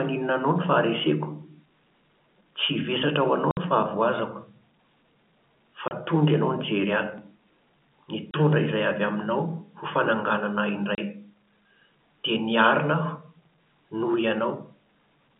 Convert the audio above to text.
nampaninona anao ny fahareseko. Tsy vesatra ho anao ny fahavoazako. Fa tonga ianao nijery ahy, nitondra izay avy aminao ho fananganana ahy indray. Dia niarina aho, noho ianao.